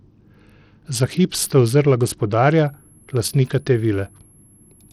Za hip sta uzrla gospodarja, lastnika te vile.